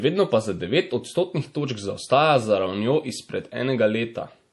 vedno pa za devet odstotnih točk zaostaja za ravnjo izpred enega leta.